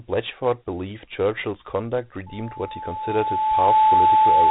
Blatchford believed Churchill's conduct redeemed what he considered his past political